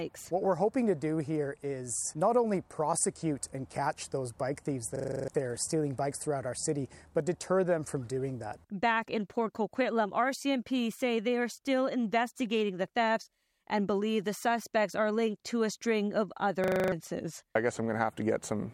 bikes. What we're hoping to do here is not only prosecute and catch those bike thieves that there stealing bikes throughout our city, but deter them from doing that. Back in Port Coquitlam, RCMP say they are still investigating the thefts and believe the suspects are linked to a string of other offenses. I guess I'm going to have to get some